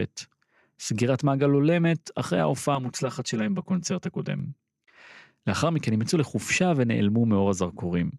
טיבט. סגירת מעגל הולמת אחרי ההופעה המוצלחת שלהם בקונצרט הקודם. לאחר מכן הם יצאו לחופשה ונעלמו מאור הזרקורים.